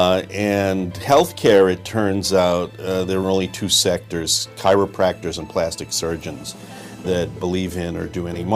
and healthcare, it turns out, uh, there only two sectors chiropractors and plastic surgeons that believe in or do any